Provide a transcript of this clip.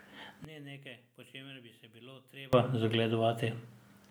Ne nekaj, po čemer bi se bilo treba zgledovati.